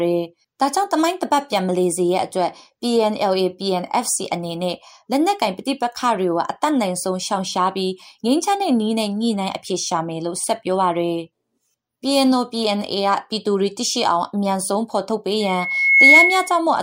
တယ်။ဒါကြောင့်တမိုင်းတပတ်ပြန်မလေးစီရဲ့အတွက် PNLA PNFC အနေနဲ့လက်နက်ကင်ပဋိပက္ခတွေကအတတ်နိုင်ဆုံးရှောင်ရှားပြီးငင်းချတဲ့နီးနဲ့ညှိနှိုင်းအဖြစ်ရှာမယ်လို့ဆက်ပြောပါတယ်။ PNO PNA ကပြည်သူတွေသိရှိအောင်အမြန်ဆုံးဖော်ထုတ်ပေးရန်တရားမျှတမှုအ